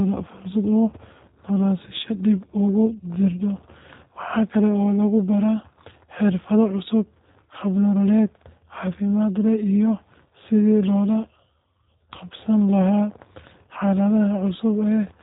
noloshiisa dib ugu dhisto. Waxa kale oo lagu baraa xirfado cusub, hab nololeed caafimaad leh iyo sidii loola qabsan lahaa xaaladaha cusub ee